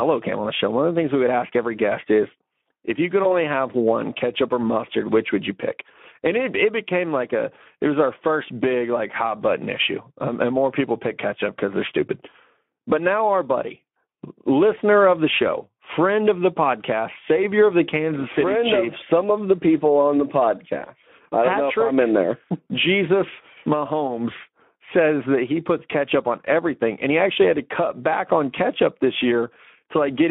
Mello came on the show, one of the things we would ask every guest is if you could only have one ketchup or mustard, which would you pick? And it, it became like a, it was our first big like hot button issue. Um, and more people pick ketchup because they're stupid. But now our buddy, listener of the show, friend of the podcast, savior of the Kansas City friend Chiefs. Of some of the people on the podcast. I don't know if I'm in there. Jesus Mahomes says that he puts ketchup on everything, and he actually had to cut back on ketchup this year to like get